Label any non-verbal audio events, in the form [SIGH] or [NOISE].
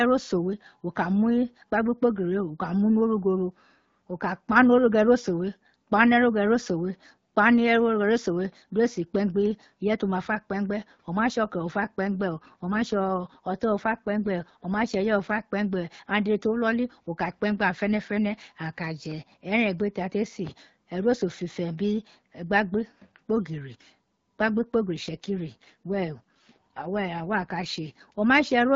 eroso wei wo ka igbagbikpogin we wo ka mu ni origho ro, wo ka kpan ni origho eroso we kpan ni origho eroso we di we si kpen gbe ireye ti wo ma fe kpen gbe, o ma tse oko re wo me fe kpen gbe oio ma tse oton re wo fe kpen gbe o, o ma tse eya wo fe kpen gben aghan dede ti o wi iloli wo ka kpen gbe aghan dede fenefene aghan ka je, eren egbe ti a te se eroso fifen biri gbagba ikpogin itsekiri [HESITATION] were a ka tse o ma tse eroso